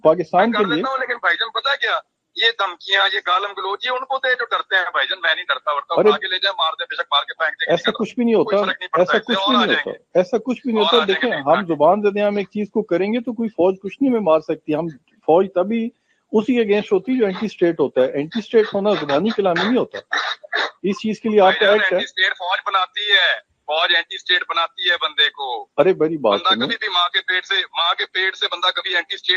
पाकिस्तान के लिए लेकिन भाईजान पता क्या ये धमकियां ये गालम गलोच ये उनको दे तो जो डरते हैं भाई जन मैं नहीं डरता वरता आगे ले जाए मार दे बेशक मार के फेंक दे ऐसा कुछ भी नहीं होता ऐसा कुछ भी नहीं होता ऐसा कुछ भी नहीं होता देखे हम जुबान देते हैं हम एक चीज को करेंगे तो कोई फौज कुछ नहीं हमें मार सकती हम फौज तभी उसी अगेंस्ट होती है जो एंटी स्टेट होता है एंटी स्टेट होना जुबानी कलामी नहीं होता इस चीज के लिए आपका एक्ट है स्टेट फौज बनाती है फौज एंटी स्टेट बनाती है बंदे को अरे बड़ी बात बंदा कभी भी माँ के पेट से माँ के पेट से बंदा कभी एंटी स्टेट